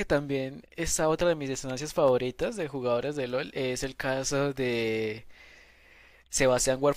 también esta otra de mis disonancias favoritas de jugadores de LOL es el caso de Sebastián